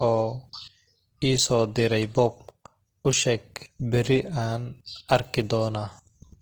oo ii soo direy bob u sheeg biri aan arki doona